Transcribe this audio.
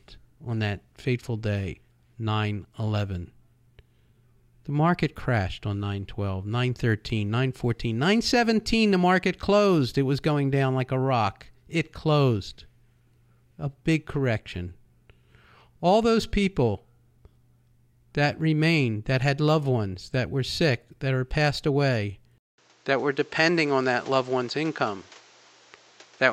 on that fateful day, 9 11. The market crashed on 9 14, 9 17. The market closed. It was going down like a rock. It closed. A big correction all those people that remained, that had loved ones, that were sick, that are passed away, that were depending on that loved one's income, that